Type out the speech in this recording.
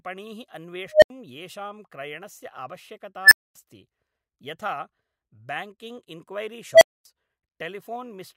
विपणीः अन्वेष्टुम् येषां क्रयणस्य आवश्यकता नास्ति, यथा ब्याङ्किङ्ग् इन्क्वैरिशाप्स्, टेलिफोन्मिस्ट्रिशाप्स्,